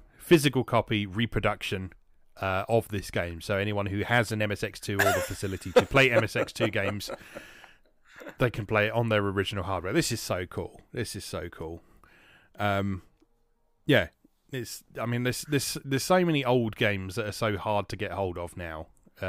physical copy reproduction uh, of this game. So anyone who has an MSX2 or the facility to play MSX2 games, they can play it on their original hardware. This is so cool. This is so cool. Um, yeah, it's. I mean, this this there's so many old games that are so hard to get hold of now.